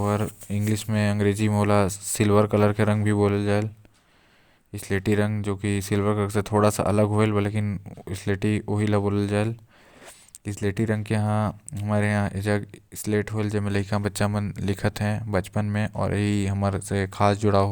अंग्रेजी म silver colour भी कहते। आऊ आज के समय म सिल्वर कलर से बहुत सारा चैन आऊ कड़ा बनाया जायल एहीबर ए